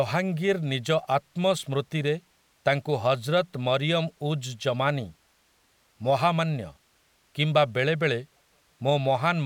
ଜହାଙ୍ଗୀର୍ ନିଜ ଆତ୍ମସ୍ମୃତିରେ ତାଙ୍କୁ 'ହଜରତ୍ ମରିୟମ୍ ଉଜ୍ ଜମାନୀ', 'ମହାମାନ୍ୟ' କିମ୍ବା ବେଳେବେଳେ 'ମୋ ମହାନ